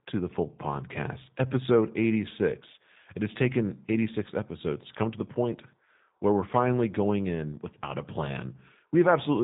to the Folk Podcast, episode 86. It has taken 86 episodes to come to the point where we're finally going in without a plan. We have absolutely